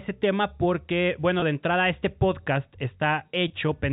ese tema porque, bueno, de entrada este podcast está hecho